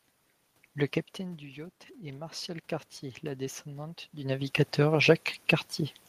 Le capitaine du yacht est Martiale Cartier, la descendante du navigateur Jacques Cartier.